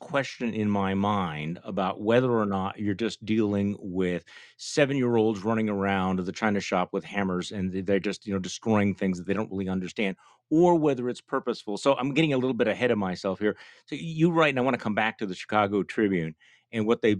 question in my mind about whether or not you're just dealing with seven-year-olds running around the china shop with hammers and they're just you know destroying things that they don't really understand, or whether it's purposeful. So I'm getting a little bit ahead of myself here. So you write, and I want to come back to the Chicago Tribune and what they've